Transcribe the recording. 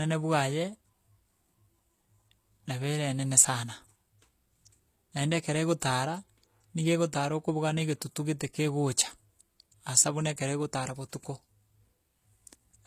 bwaye, nabo ere enene sana naende ekero egotara nigo egotara okubuga na egetutu gete kegocha, asa buna ekere egotara botuko,